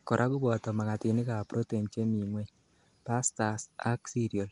korak koboto makatinik ab protein chemingweny, pastas ak cereals